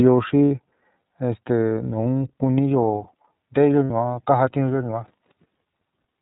xi este nun kuniyó nteéyo ñua kajatiunyo yuan.